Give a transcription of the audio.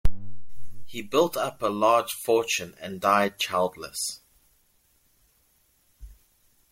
He built up a large fortune and died childless.